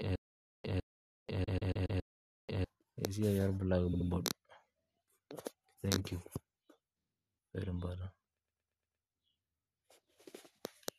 esiaii e blackboard.